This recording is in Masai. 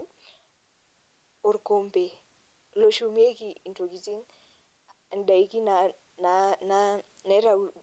orkompe loshumieki intokiting. Idaiki